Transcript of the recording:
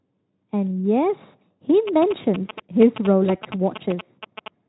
and yes he mentions his Rolex watches